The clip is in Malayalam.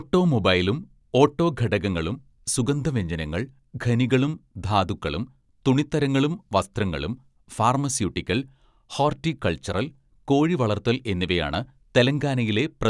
ഓട്ടോമൊബൈലും ഓട്ടോ ഘടകങ്ങളും, സുഗന്ധവ്യഞ്ജനങ്ങൾ, ഖനികളും ധാതുക്കളും, തുണിത്തരങ്ങളും വസ്ത്രങ്ങളും, ഫാർമസ്യൂട്ടിക്കൽ, ഹോർട്ടികൾച്ചർ, കോഴിവളർത്തൽ എന്നിവയാണ് തെലങ്കാനയിലെ